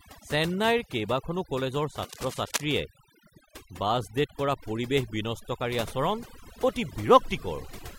চেন্নাইৰ কেইবাখনো কলেজৰ ছাত্ৰ-ছাত্ৰীয়ে বাছ ডে'ত কৰা পৰিৱেশ বিনষ্টকাৰী আচৰণ অতি বিৰক্তিকৰ।